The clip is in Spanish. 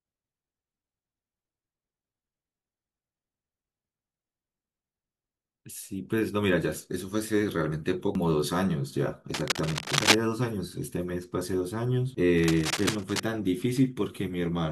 Sí, pues no, mira, ya, eso fue hace realmente poco, como dos años ya, exactamente. hace dos años, este mes fue hace dos años. Eh, pero no fue tan difícil porque mi